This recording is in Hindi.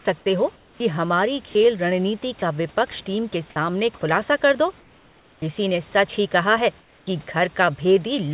सकते हो कि हमारी खेल रणनीति का विपक्ष टीम के सामने खुलासा कर दो। किसी ने सच ही कहा है कि घर का भेदी